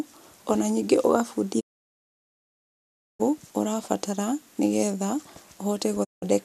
ona ningĩ ũgabundithia ũrabatara nĩgetha ũhote gũthondeka